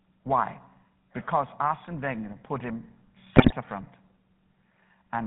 Why? Because Arsene Wenger put him centre front